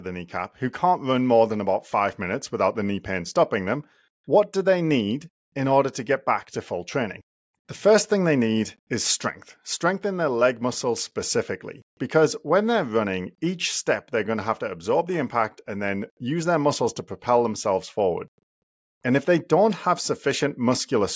of the kneecap who can't run more than about five minutes without the knee pain stopping them, what do they need in order to get back to full training? The first thing they need is strength, strength in their leg muscles specifically, because when they're running, each step they're going to have to absorb the impact and then use their muscles to propel themselves forward. And if they don't have sufficient muscular